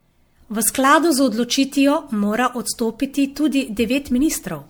V skladu z odločitvijo mora odstopiti tudi devet ministrov.